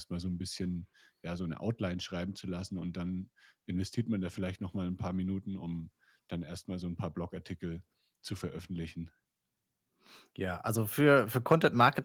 erstmal so ein bisschen ja so eine Outline schreiben zu lassen und dann investiert man da vielleicht noch mal ein paar Minuten, um dann erstmal so ein paar Blogartikel zu veröffentlichen. Ja, also für, für Content Marketing